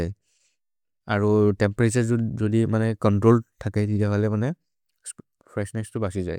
जै। अरो तेम्पेरतुरे जोदि जोदि मनए चोन्त्रोल् थकयि दि ज वले मनए फ्रेश्नेस्स् तो बसि जै